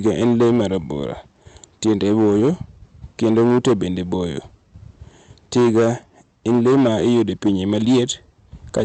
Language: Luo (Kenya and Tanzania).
tiga en le marabora tiende boyo kendo ngu'te bende boyo, tiga en le ma iyude e pinje maliet